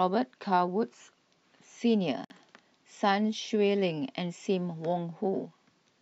Robet Carr Woods Senior Sun Xueling and Sim Wong Hoo